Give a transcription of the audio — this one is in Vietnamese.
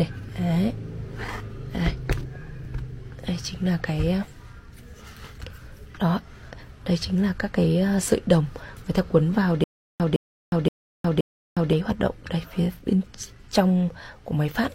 đấy, đây đấy chính là cái đấy chính là các cái ờ, sợi đồng người ta quấn vào để hoạt động đây phía bên trong của máy phát